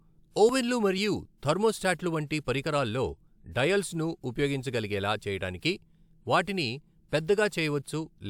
ఓవెన్లు మరియు థెర్మోస్టాట్లు వంటి పరికరాల్లో డయల్స్ను ఉపయోగించగలిగేలా చేయడానికి వాటిని పెద్దగా చేయవచ్చు